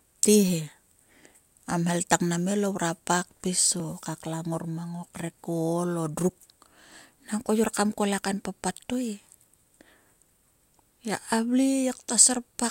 te he. A mhel tang nam ngai lo vrua kpa kpis o ka klang ngor mo krek o ol o druk. Nangko ngiaor kam kol o kain papat ruk enangtok e. Ngiak ktua vle ngiak ktua serpak.